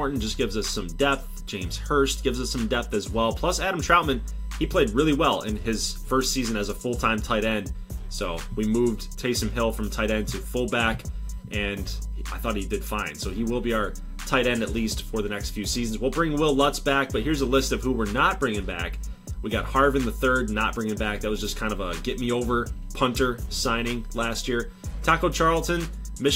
just gives us some depth. James Hurst gives us some depth as well. Plus Adam Trautman, he played really well in his first season as a full-time tight end. So we moved Taysom Hill from tight end to fullback, and I thought he did fine. So he will be our tight end at least for the next few seasons. We'll bring Will Lutz back, but here's a list of who we're not bringing back. We got Harvin the third, not bringing back. That was just kind of a get me over punter signing last year. Taco Charlton,